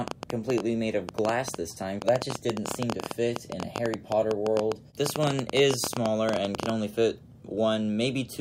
completely made of glass this time. That just didn't seem to fit in a Harry Potter world. This one is smaller and can only fit one, maybe two